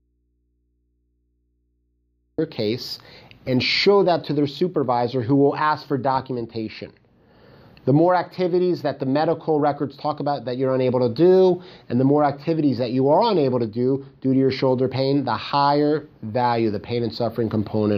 records your case and show that to their supervisor who will ask for documentation the more activities that the medical records talk about that you're unable to do, and the more activities that you are unable to do due to your shoulder pain, the higher value the pain and suffering component